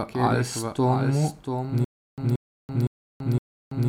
Ker jih v Alstomu